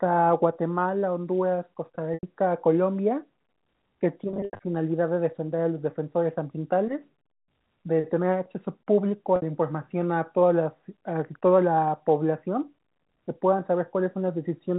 Está Guatemala, Honduras, Costa Rica, Colombia, que tiene la finalidad de defender a los defensores ambientales, de tener acceso público la información a, todas las- a toda la población, que puedan saber cuáles son las decisiones